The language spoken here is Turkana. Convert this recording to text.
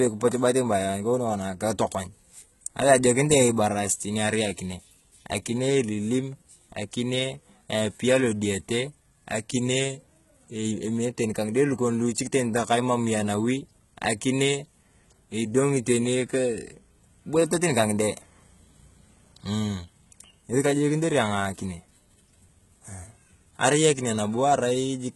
Saaa kajokinit ayong ibarasit ni arai akinee. Akinee alilim, akinee eyapii alodiyete, akinee eminence teni kaa ng’ide lukon luchik tani takae imam yong anawi, akinee idong’i teni kiboyoto kaa ng’ide umh ng’esi kajokinitor ayong akinee. Arai akinee nabo arai